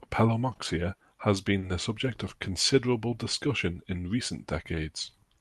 "Pelomyxa" has been the subject of considerable discussion, in recent decades.